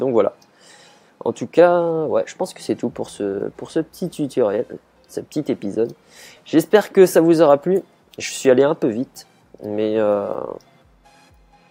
donc voilà. En tout cas, ouais, je pense que c'est tout pour ce, pour ce petit tutoriel, ce petit épisode. J'espère que ça vous aura plu. Je suis allé un peu vite, mais euh,